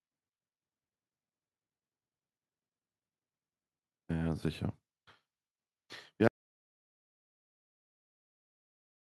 Ja, ja, sicher. Ja,